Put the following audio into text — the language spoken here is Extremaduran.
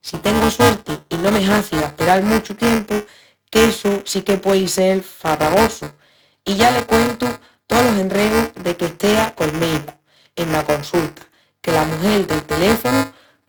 si tengu suerti i no me hazi d'asperal muchu tiempu qu'essu si que puei sel farragosu. I ya le cuentu tolos enreus deque estea col méicu ena consulta que la mugel del teléfonu